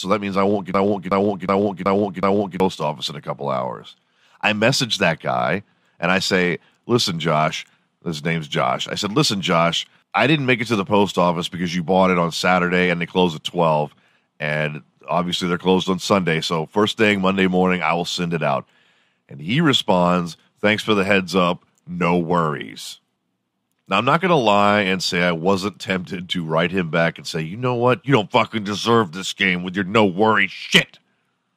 so that means I won't get post office in a couple hours. I message that guy and I say, listen, Josh, his name's Josh. I said, listen, Josh, I didn't make it to the post office because you bought it on Saturday and they close at 12, and obviously they're closed on Sunday. So first thing Monday morning, I will send it out. And he responds, Thanks for the heads up. No worries. Now, I'm not going to lie and say I wasn't tempted to write him back and say, You know what? You don't fucking deserve this game with your no worry shit.